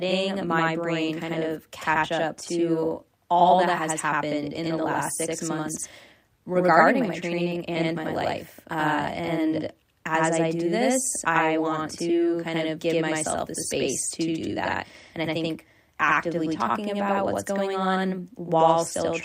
letting my brain kind of catch up to all that has happened in the last six months regarding my training and my life. Uh, and as I do this, I want to kind of give myself the space to do that. And I think actively talking about what's going on while still